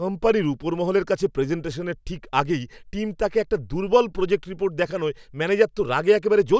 কোম্পানির উপরমহলের কাছে প্রেজেন্টেশনের ঠিক আগেই টিম তাঁকে একটা দুর্বল প্রজেক্ট রিপোর্ট দেখানোয় ম্যানেজার তো রাগে একেবারে